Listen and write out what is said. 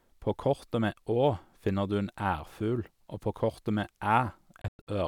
På kortet med Å, finner du en ærfugl, og på kortet med Æ et